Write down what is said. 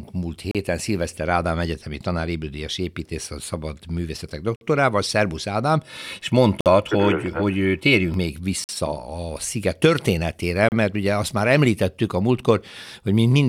múlt héten Szilveszter Ádám egyetemi tanár, ébredélyes építész, a szabad művészetek doktorával, Szerbusz Ádám, és mondtad, hogy, hogy térjünk még vissza a sziget történetére, mert ugye azt már említettük a múltkor, hogy mint minden